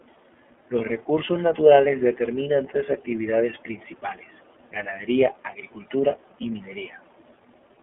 Los recursos naturales determinan tres actividades principales: ganadería, agricultura y minería.